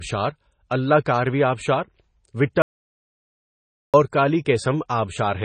آبشار الّکاروی آبشار، وٹّپارئی اور کالیکیسم آبشار